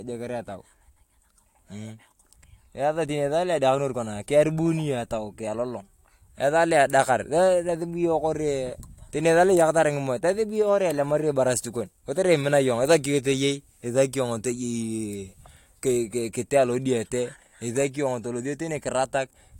etau. Esaa lo edekakinor kona kiyaribun yong etau kiyalolong. Esaa lo edakar tosibu yong kori eeh tani esaa lo eyakatar ng’imor, tasibu yong kori elemario ibarasit kon, kotere imani yong isaki toyei, isaki yong toyeeii ki ki kitee alodiyete. Isaki yong tolosio teni kiratak,